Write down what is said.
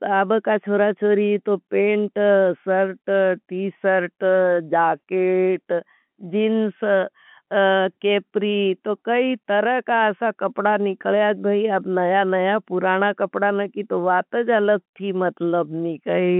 अब का छोड़ा छोरी तो pant shirt T shirt jacket jeans capri. तो कई तरह के ऐसा कपड़ा निकला जी भैया नया नया। पुराना कपड़ा की बातें अलग थी मतलब की